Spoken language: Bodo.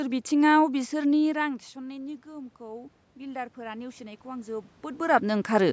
सोरबिथिंआव बिसोरनि रां थिसननायनि गोहोमखौ बिल्डारफोरा नेवसिनायखौ आं जोबोद बोराबनो ओंखारो।